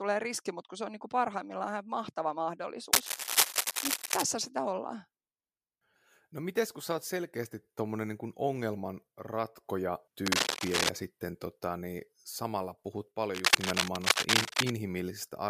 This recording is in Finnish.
tulee riski, mutta kun se on niin kuin parhaimmillaan mahtava mahdollisuus, niin tässä sitä ollaan. No mites kun sä oot selkeästi tuommoinen niin ongelman ratkoja tyyppiä ja sitten tota, niin samalla puhut paljon just nimenomaan noista inhimillisistä